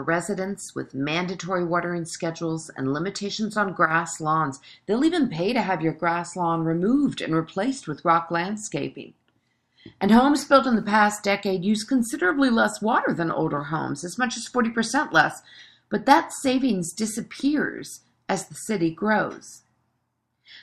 residents with mandatory watering schedules and limitations on grass lawns. They'll even pay to have your grass lawn removed and replaced with rock landscaping. And homes built in the past decade use considerably less water than older homes, as much as 40% less, but that savings disappears as the city grows.